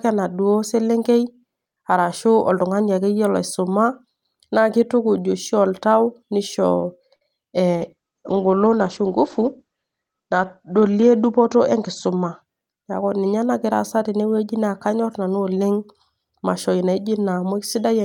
ena duo selenkei arashu oltung'ani ake iyie oisuma naa keeitukuj eisho oltau engolon ashu inkufu nadolie dupoto e nkisuma. Neaku ninye nagira aasa tene wueji naa kainyor nanu oleng' mashoi naijo Kuna amu sidai